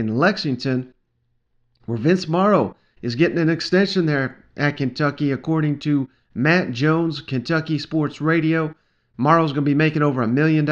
in Lexington, where Vince Marrow is getting an extension there at Kentucky, according to Matt Jones, Kentucky Sports Radio. Marrow's going to be making over a million